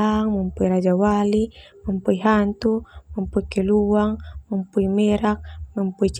elang, Mampui rajawali, mampui hantu mampui keluang, mampui merak, mampui